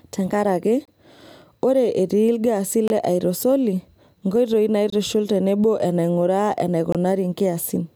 Tenkaraki, ore etii ilgaasi le aerosoli, nkoitoi naitushul tebo enainguraa enaikunari nkiasin.